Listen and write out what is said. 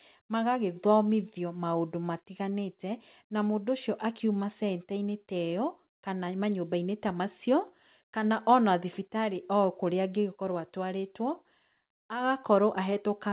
magagĩthomithio maũndũ matĩganĩte na mũndũ ũcio akĩuma center-inĩ ta ĩyo kana manyũmba-inĩ ta macio, kana ona thibitarĩ ũkũrĩa angĩgĩkorwo atwarĩtwo, agakorwo ahetwo